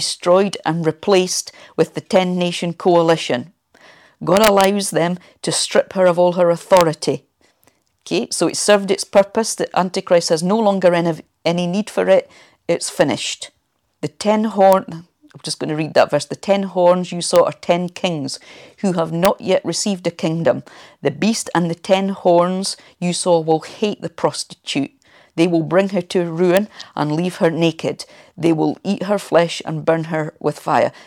destroyed, and replaced with the Ten Nation Coalition. God allows them to strip her of all her authority. Okay, so it served its purpose. The Antichrist has no longer any, any need for it. It's finished. The ten horn, I'm just going to read that verse. The ten horns you saw are ten kings who have not yet received a kingdom. The beast and the ten horns you saw will hate the prostitute. They will bring her to ruin and leave her naked. They will eat her flesh and burn her with fire.